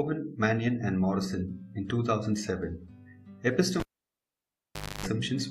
Cohen, Manion, and Morrison in 2007. Epistemology assumptions